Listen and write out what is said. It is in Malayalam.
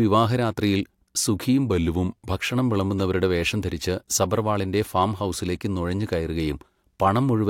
വിവാഹ രാത്രിയിൽ, സുഖിയും ബല്ലുവും ഭക്ഷണം വിളമ്പുന്നവരുടെ വേഷം ധരിച്ച് സബർവാളിൻ്റെ ഫാം ഹൗസിലേക്ക് നുഴഞ്ഞുകയറുകയും പണം മുഴുവൻ